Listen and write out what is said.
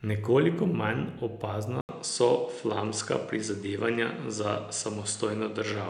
Nekoliko manj opazna so flamska prizadevanja za samostojno državo.